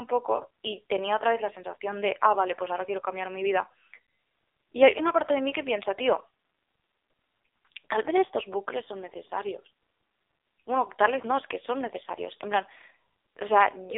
un poco y tenía otra vez la sensación de, ah, vale, pues ahora quiero cambiar mi vida. Y hay una parte de mí que piensa, tío, Tal vez estos bucles son necesarios. Bueno, tal vez no, es que son necesarios. En plan, o sea, yo